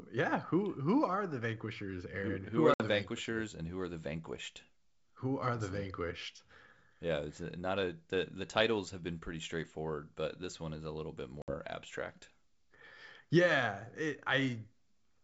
yeah, who who are the vanquishers, Aaron? Who, who, who are, vanquishers, vanquishers and who are the vanquished? Who are the vanquished? Yeah, it's not a the the titles have been pretty straightforward, but this one is a little bit more abstract. Yeah, it, I